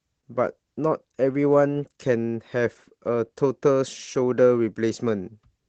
but not everyone can have A total shoulder replacement